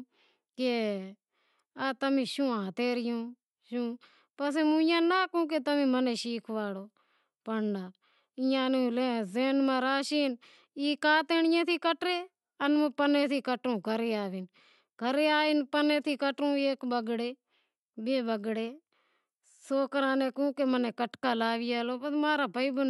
کہ تمیں شوں کرے ریوں پسے موں ایئاں ناں ناں کہوں کہ تمیں موں نیں شیکھوارو پنڑ ایئاں ناں لے ماں رے ذہن میں راہسے، اے کاتر تھیں کاٹیں ہوں گھرے آوے پنے تھیں کٹوں ایک بگڑے بئے باگڑے سوکران ناں کہوں موں نے کٹکا